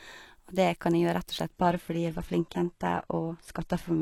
Og det kan jeg gjøre rett og slett bare fordi jeg var flink jente og skatta for